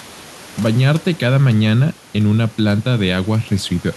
bañarte cada mañana en una planta de aguas residu-